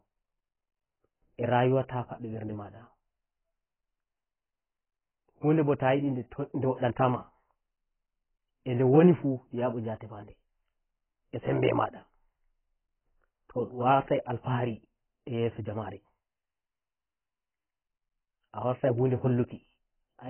rayuwa ta faddu mberde madahunde bo ta yidi nde woddan tamae nde woni fu nya mbu njaha tefa nde wh sembe madato ndun wartai hunde hollukiai